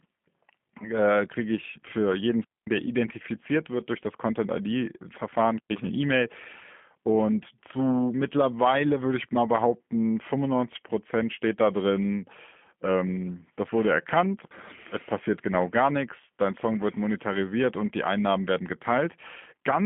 äh, kriege ich für jeden der identifiziert wird durch das Content-ID-Verfahren, kriege ich eine mhm. E-Mail. Und zu mittlerweile würde ich mal behaupten, 95% steht da drin, ähm, das wurde erkannt, es passiert genau gar nichts, dein Song wird monetarisiert und die Einnahmen werden geteilt. Ganz,